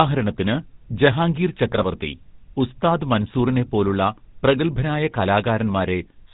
ഉദാഹരണത്തിന് ജഹാംഗീർ ചക്രവർത്തി ഉസ്താദ് മൻസൂറിനെപ്പോലുള്ള പ്രഗത്ഭരായ കലാകാരന്മാരെ